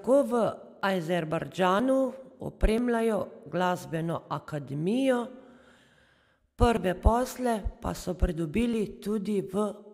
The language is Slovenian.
v Azerbajdžanu opremljajo glasbeno akademijo, prve posle pa so pridobili tudi v